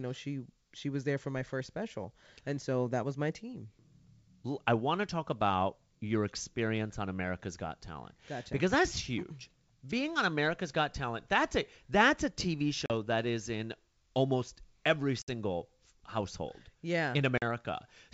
know she she was there for my first special and so that was my team I want to talk about your experience on America's Got Talent. Gotcha. Because that's huge. Being on America's Got Talent, that's a that's a TV show that is in almost every single household yeah. in America.